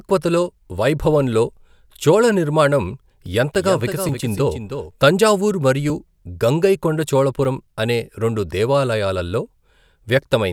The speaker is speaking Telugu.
పరిపక్వతలో, వైభవంలో చోళ నిర్మాణం ఎంతగా వికసించిందో తంజావూరు మరియు గంగైకొండచోళపురం అనే రెండు దేవాలయాలలో వ్యక్తమైంది.